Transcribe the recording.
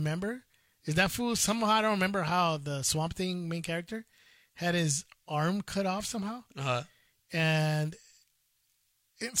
remember is that fool somehow? I don't remember how the Swamp Thing main character had his arm cut off somehow. Uh-huh. And it,